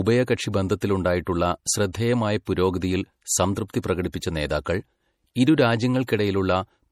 ഉഭയകക്ഷി ബന്ധത്തിലുണ്ടായിട്ടുള്ള ശ്രദ്ധേയമായ പുരോഗതിയിൽ സംതൃപ്തി പ്രകടിപ്പിച്ച നേതാക്കൾ , ഇരുരാജ്യങ്ങൾക്കിടയിലുള്ള